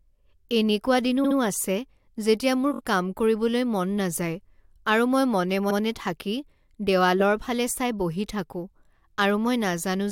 এনেকুৱা দিনো আছে যেতিয়া মোৰ কাম কৰিবলৈ মন নাযায় আৰু মই মনে মনে থাকি দেৱালৰ ফালে চাই বহি থাকো আৰু মই নাজানো